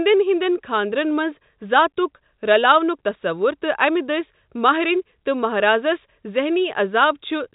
ہیندین ہندین خاندرن منز زاتُکھ رلاونُک تصوُر تہٕ امہِ دٔسۍ ماہرینہِ تہٕ مہارازس زحنی اذاب چھ